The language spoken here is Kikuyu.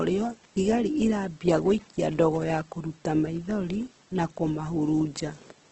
orĩo, thĩgarĩ irambĩa gũikia ndogo ya kũrũta maĩthorĩ na kumahurunja